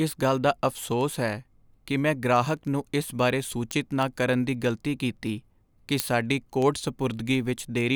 ਇਸ ਗੱਲ ਦਾ ਅਫ਼ਸੋਸ ਹੈ ਕਿ ਮੈਂ ਗ੍ਰਾਹਕ ਨੂੰ ਇਸ ਬਾਰੇ ਸੂਚਿਤ ਨਾ ਕਰਨ ਦੀ ਗ਼ਲਤੀ ਕੀਤੀ ਕਿ ਸਾਡੀ ਕੋਡ ਸਪੁਰਦਗੀ ਵਿੱਚ ਦੇਰੀ